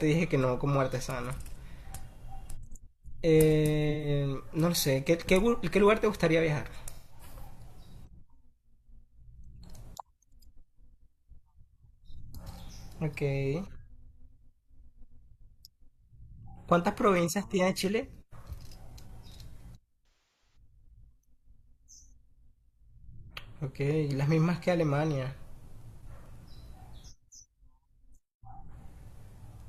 te dije que no como artesano. Eh, no lo sé, ¿qué, qué, gu- qué lugar te gustaría viajar? Ok. ¿Cuántas provincias tiene Chile? Ok, las mismas que Alemania.